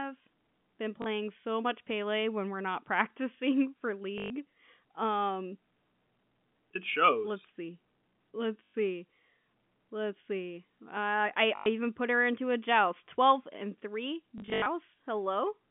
been playing so much Pele when we're not practicing for league. Um it shows. Let's see. Let's see. Let's see. Uh, I even put her into a joust. Twelve and three joust. Hello.